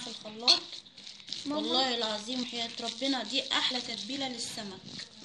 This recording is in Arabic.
في الخلاط والله العظيم وحياة ربنا دي احلى تتبيله للسمك